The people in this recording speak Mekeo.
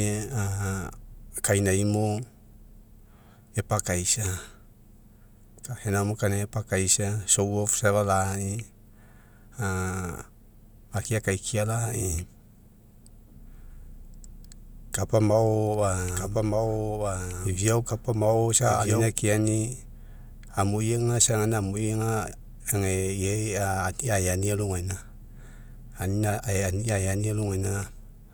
kainaimo epakaisa, age laomai kainaimo epakaisa. safa lai, a ake akaikia lai, kapa mao a, iviao kapa mao, isa anina keani amui ga, isa ga amui ei anina ae ani alogaina, anina ae ani alogaina.